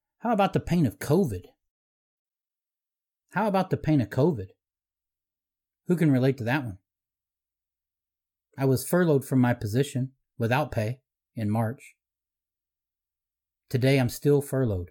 how about the pain of COVID? How about the pain of COVID? Who can relate to that one? I was furloughed from my position without pay in March. Today I'm still furloughed.